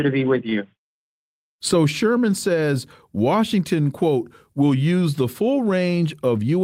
to be with you. So Sherman says Washington, quote, will use the full range of U.S.